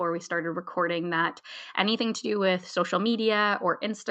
we started recording that anything to do with social media or